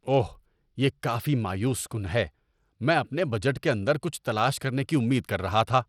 اوہ، یہ کافی مایوس کن ہے۔ میں اپنے بجٹ کے اندر کچھ تلاش کرنے کی امید کر رہا تھا۔